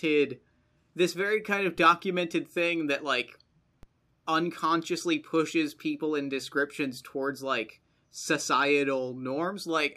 this very kind of documented thing that, like, unconsciously pushes people in descriptions towards, like, societal norms. Like,